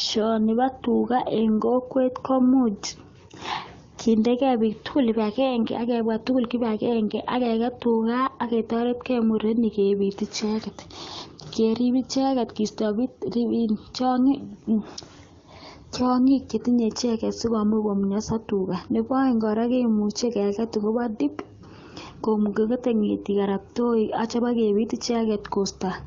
Poishani pas Tuga Eng kokwet komuchi kondege. piik tugul kipagenge ,imuchi korip murenik anan kokweri ngetik kopa tip pakoista